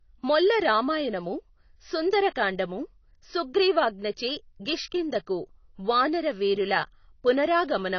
మొల్ల రామాయణము సుందరకాండము సుగ్రీవాజ్ఞచే గిష్కింధకు వానరవీరుల పునరాగమనము.